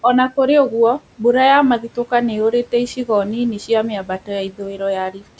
Ona kũrĩ ũguo, mbura ya mathitũka nĩyurĩte icigo nini cia miambato ya ithũĩro ya Rift